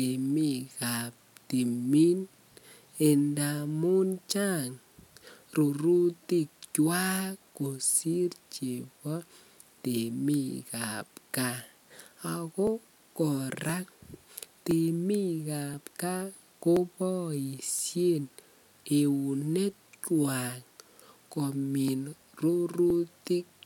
temiikab timin ndamun chang rurutikwak kosir chebo temiikab kaa ak ko kora temikab kaa koboishen eunekwak komin rurutikwak,